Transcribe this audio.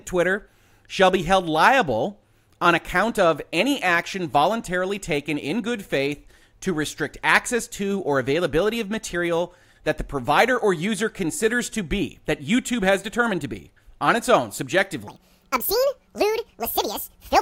Twitter, shall be held liable on account of any action voluntarily taken in good faith to restrict access to or availability of material that the provider or user considers to be, that YouTube has determined to be, on its own, subjectively, obscene, lewd, lascivious, filthy,